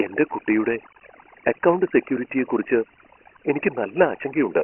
എന്റെ കുട്ടിയുടെ അക്കൗണ്ട് സെക്യൂരിറ്റിയെക്കുറിച്ച് എനിക്ക് നല്ല ആശങ്കയുണ്ട് .